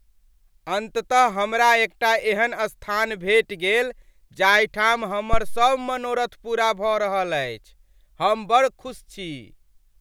अन्ततः हमरा एकटा एहन स्थान भेटि गेल जाहि ठाम हमर सब मनोरथ पूरा भऽ रहल अछि। हम बड़ खुस छी।